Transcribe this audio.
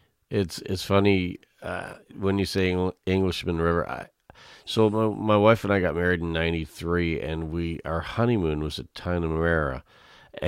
It's it's funny uh, when you say Engl- Englishman River. I, so my, my wife and I got married in '93, and we our honeymoon was at Tigh-Na-Mara,